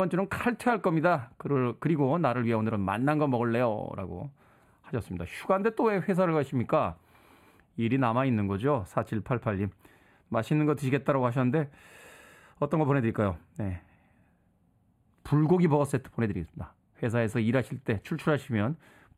주는 칼퇴할 겁니다. 그리고 나를 위해 오늘은 만난 거 먹을래요. 라고 하셨습니다. 휴가인데 또 왜 회사를 가십니까? 일이 남아있는 거죠. 4788님. 맛있는 거 드시겠다라고 하셨는데 어떤 거 보내드릴까요? 네. 불고기 버거 세트 보내드리겠습니다. 회사에서 일하실 때 출출하시면